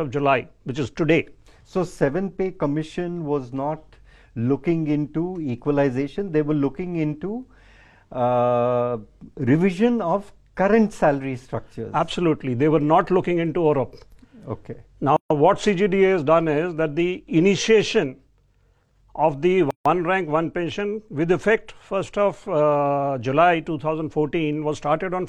of July, which is today. So, seven pay commission was not looking into equalization. They were looking into uh, revision of current salary structures. Absolutely. They were not looking into OROP. Okay. Now, what CGDA has done is that the initiation of the one rank, one pension with effect 1st of uh, July 2014 was started on